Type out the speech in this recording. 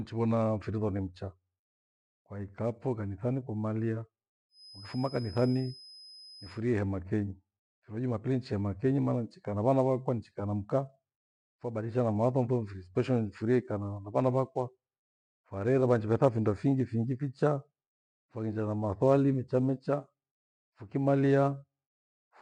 nihonichivona mphirittio ni mcha. Vaikaapho kanisani fomalia tukifuma kanisani nifirie hema kenyi. Kiro jumapili chemaa kenyi maana nichikaa na vana vakwa, nichikaa na mka fabadilishana mawazo ntho mfiri thipesho na nimfurie ikaa na vana vakwa varera vanjivetha findo fingi ficha, faghenjana na maswali mecha mecha. Takimalia